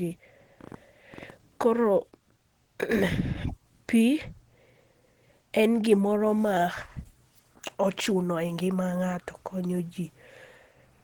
Koro pi en gimoro ma ochuno e ngima ng'ato, konyoji,